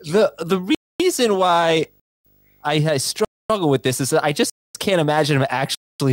the reason why I, I struggle with this is that I just can't imagine him actually